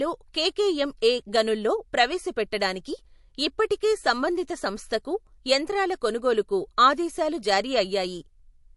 KKMA గనుల్లో ప్రవేశపెట్టడానికి, ఇప్పటికే సంబంధిత సంస్థకు, యంత్రాల కొనుగోలుకు ఆదేశాలు జారీ అయ్యాయి.